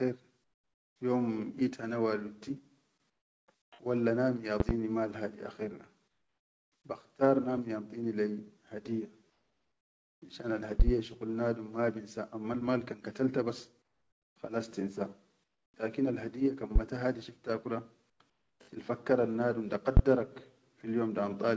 yom eid hana waludtti, walla nadum iyantini mal hadi akher da, bakhtar nadum iyantini lai hadiyya, finshan alhadiyya shuqul nadum mabinsa, ammal mal, kan katalta bas khalas tinsa, lakin alhadiyya kan mata hadi shifta kula tilfakkarannadum da qaddarak fil yom da anda